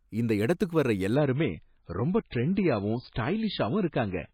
இந்த இடத்துக்கு வர்ற எல்லாருமே ரொம்ப டிரெண்டியாவும் ஸ்டைலிஷாவும் இருக்காங்க